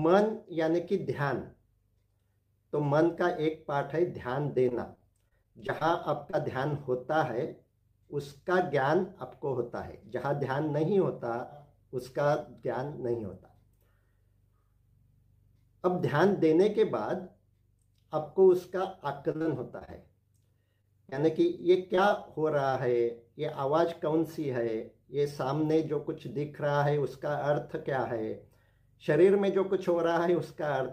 मन यानी कि ध्यान तो मन का एक पाठ है ध्यान देना जहाँ आपका ध्यान होता है उसका ज्ञान आपको होता है जहाँ ध्यान नहीं होता उसका ज्ञान नहीं होता अब ध्यान देने के बाद आपको उसका आकलन होता है यानी कि ये क्या हो रहा है ये आवाज़ कौन सी है ये सामने जो कुछ दिख रहा है उसका अर्थ क्या है शरीर में जो कुछ हो रहा है उसका अर्थ